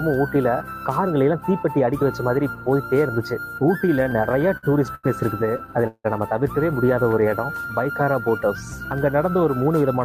பக்கமும் ஊட்டியில் கார்களையெல்லாம் தீப்பெட்டி அடிக்க வச்ச மாதிரி போயிட்டே இருந்துச்சு ஊட்டியில் நிறைய டூரிஸ்ட் பிளேஸ் இருக்குது அதில் நம்ம தவிர்க்கவே முடியாத ஒரு இடம் பைக்காரா போட் ஹவுஸ் அங்கே நடந்த ஒரு மூணு விதமான